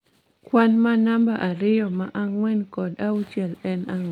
kwan ma namba ariyo ma ang'wen kod auchiel en ang'o